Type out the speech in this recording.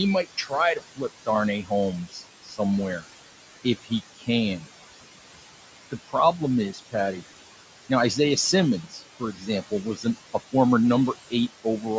might try to flip Darnay Holmes somewhere if he can. The problem is, Patty, now Isaiah Simmons, for example, was an, a former number eight overall